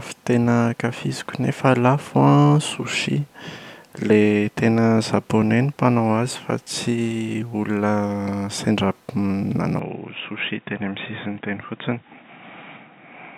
tena ankafiziko nefa lafo an sushi. Ilay tena japone no mpanao azy fa tsy olona sendra nanao sushi teny amin’ny sisiny teny fotsiny.